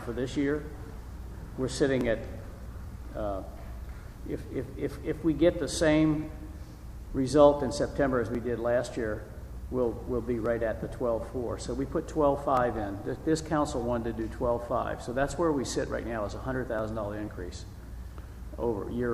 for this year. We're sitting at, uh, if, if, if, if we get the same result in September, as we did last year, will, will be right at the 12.4. So we put 12.5 in. This, this council wanted to do 12.5. So that's where we sit right now is a $100,000 increase over year